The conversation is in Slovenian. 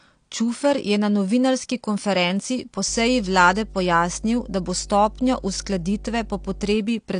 Čufer je na novinarski konferenci po seji vlade pojasnil, da bo stopnjo uskladitve po potrebi